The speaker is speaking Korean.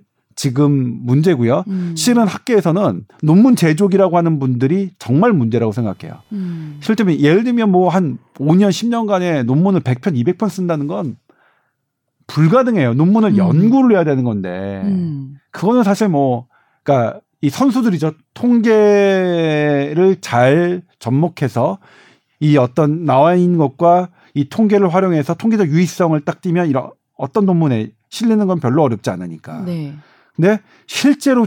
지금 문제고요. 음. 실은 학계에서는 논문 제조기라고 하는 분들이 정말 문제라고 생각해요. 음. 실제면 예를 들면 뭐 한 5년 10년간에 논문을 100편 200편 쓴다는 건 불가능해요. 논문을 음. 연구를 해야 되는 건데 음. 그거는 사실 뭐그니까이 선수들이죠 통계를 잘 접목해서 이 어떤 나와 있는 것과 이 통계를 활용해서 통계적 유의성을 딱 띄면 이런 어떤 논문에 실리는 건 별로 어렵지 않으니까. 네. 근데 실제로